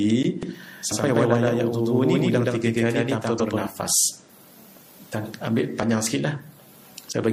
tadi sampai wala ya'uduhu ni ulang tiga kali tanpa bernafas Dan ambil panjang sikit lah saya bagi